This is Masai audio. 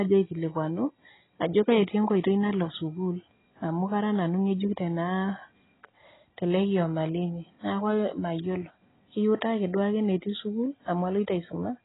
naaji aikilikwanu ajo kai etii enkoitoi nalo sukuul, amu kara nanu ng'ejuk tele kioma linyi, neaku mayiolo, kiutaki duake enetii sukuul amu aloito aisuma.